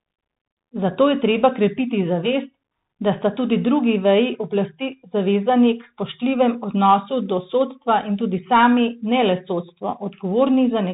Zato je treba krepiti zavest, da sta tudi drugi veji oblasti zavezani k spoštljivem odnosu do sodstva in tudi sami, ne le sodstvo, odgovorni za